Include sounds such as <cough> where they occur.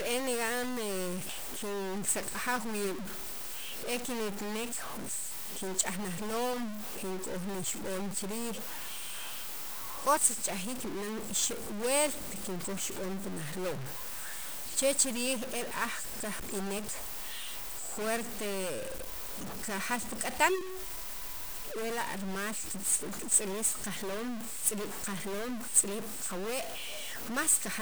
re'en nigan <hesitation> kin sak'ajaj wiib' e kinitinek kinch'aj najaloon kinkoj nixab'on chi riij otz richa'jiik kinb'anan ixeb' wult kinkoj pi najlom che chirij e r'aj kajb'inek jerte <hesitation> kajal pi k'atan ela' rimal kitz kitz'ilis qajlooj kitz'iliib' kajloom kitz'iliib' qwee' más kajal